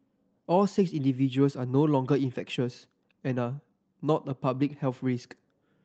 all six individuals are no longer infectious and are not a public health risk